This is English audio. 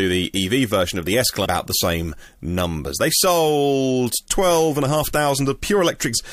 the EV version of the S class about the same numbers. They sold 12,500 of pure electric